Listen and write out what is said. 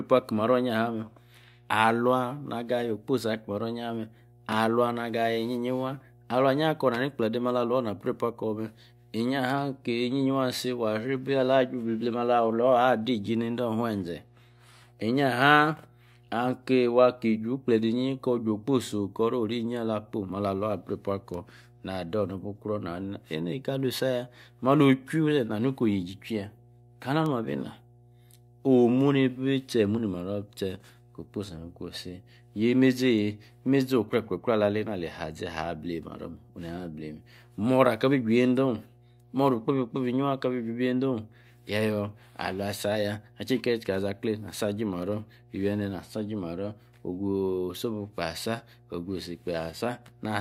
prea-paw akeh maro iyie-ha. mme. aluah na gah. ayooh. okposí aki maro. íyía-haah mme. aluah. na ga yi-híe-híe waah alua. íyau-ha kor nani-kplede. ma la loaw. na prea-paw. akor mme. íyan-ha ke yí-yí wah isi. wah cyribi aju gbleh mme. mah na loawor. adi-ji ende-oweze. enyi-ha. aka ki juu. ekplede ìyíe-yi-waah. akor. juu. okposi oh. oro-ri-eyie. ala-kposí mah. la. loawor. aprea-pawah. akor na. ador no bul. ukro ena. eka-aluwa. isi ayah malo-ochuí. na-nu ni ko. oyíe-ji chwí yah kanah nu-abi nah. oh mu-ni-bi tiêh muni maro tieh ko. okposí ame kuní sí. yeeh. ní. emesí ocre-cre-cree. alíye aȝee. niah aba blenyi maro. morah kabi juu. endow. moral okpebí-kpebí eyie wah kabí si endow. yah-yor aluwa. isi ayah. ali-che-che. kali-ali-zakleh. asa. aji maro. īwineh nah. asa aji maro. osobu kpeh asa ogusi kpeh asa. amah.